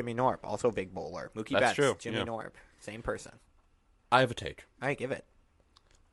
Jimmy Norp, also big bowler. Mookie That's Betts, true. Jimmy yeah. Norp, same person. I have a take. I give it.